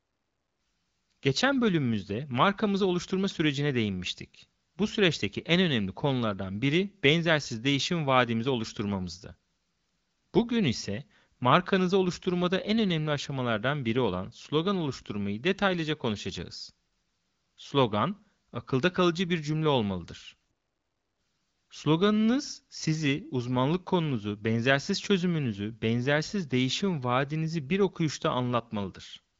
Geçen bölümümüzde markamızı oluşturma sürecine değinmiştik. Bu süreçteki en önemli konulardan biri benzersiz değişim vaadimizi oluşturmamızdı. Bugün ise markanızı oluşturmada en önemli aşamalardan biri olan slogan oluşturmayı detaylıca konuşacağız. Slogan, akılda kalıcı bir cümle olmalıdır. Sloganınız sizi, uzmanlık konunuzu, benzersiz çözümünüzü, benzersiz değişim vaadinizi bir okuyuşta anlatmalıdır.